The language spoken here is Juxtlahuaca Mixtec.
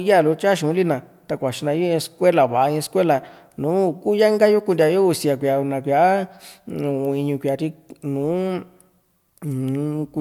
ya li tya xu´un lina ta kuaxina yo in escuela va´a in escuela nùù kuyanka yo kuntía yo usia kuía una kuía a u´un iñu kuía tyi nùù